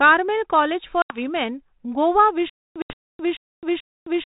Caramel college for women Goa છે.